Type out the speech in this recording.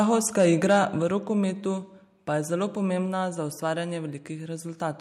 Šahovska igra v rokometu pa je zelo pomembna za ustvarjanje velikih rezultatov.